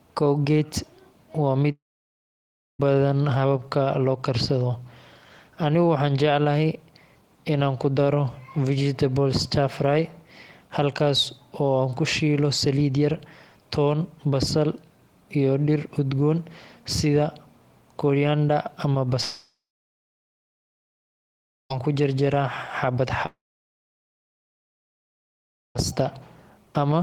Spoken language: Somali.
cougette wa mid ubadan hababka lookarsado . Ani waxaan jecelhy inaan kudaro vegetables stir fry halkas oo aan kushiilo salid yar, toon, basal iyo dir udgoon sida coriander ama basil. waxaan kujarjaraa xabadxabad Pasta ama